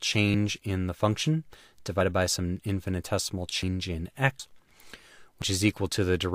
change in the function divided by some infinitesimal change in x which is equal to the